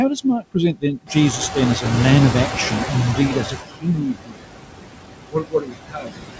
does Mark present then Jesus then as a man of action and indeed as a king here? What, what do we have? We have